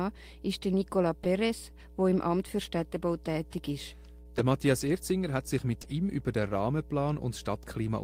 ist der Nicola Perez, wo im Amt für Städtebau tätig ist. Der Matthias Erzinger hat sich mit ihm über den Rahmenplan und das Stadtklima